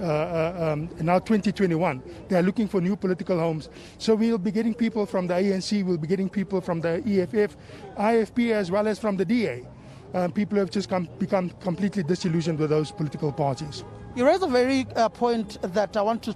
uh, um, now 2021. They are looking for new political homes. So we'll be getting people from the ANC, we'll be getting people from the EFF, IFP, as well as from the DA. Um, uh, people have just come, become completely disillusioned with those political parties. You raise a very uh, point that I want to